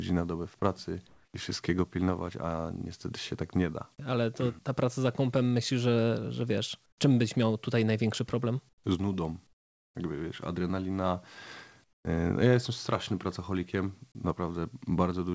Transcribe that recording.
godziny na dobę w pracy i wszystkiego pilnować, a niestety się tak nie da. Ale to, ta praca za kąpem myśli, że, że wiesz, czym byś miał tutaj największy problem? Z nudą. Jakby wiesz, adrenalina, E, no ja jestem strasznym pracocholikiem, naprawdę bardzo